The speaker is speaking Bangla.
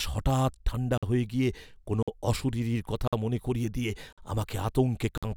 হঠাৎ ঠাণ্ডা হয়ে গিয়ে কোনো অশরীরীর কথা মনে করিয়ে দিয়ে আমাকে আতঙ্কে